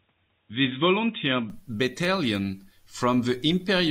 This volunteer battalion from the Imperial